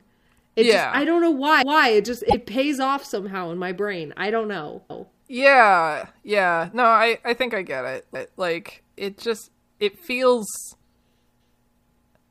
It yeah. Just, I don't know why. It just it pays off somehow in my brain. I don't know. Yeah. Yeah. No, I I think I get it. Like it just it feels